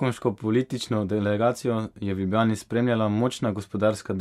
Hongkongško politično delegacijo je v Ljubljani spremljala močna gospodarska